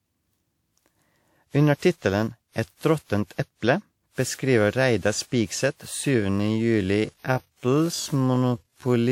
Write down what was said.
Under tittelen «Et råttent eple» beskriver Reidar Spigseth 7. juli Apples